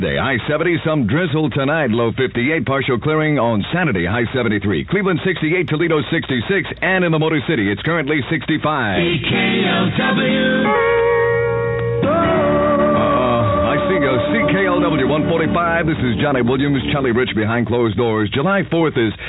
today. High 70, some drizzle tonight. Low 58, partial clearing on Saturday. High 73. Cleveland 68, Toledo 66, and in the Motor City, it's currently 65. CKLW. CKLW 145. This is Johnny Williams, Charlie Rich behind closed doors. July 4th is